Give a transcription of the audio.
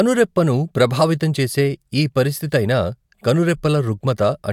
కనురెప్పను ప్రభావితం చేసే ఈపరిస్థితైనా కనురెప్పల రుగ్మత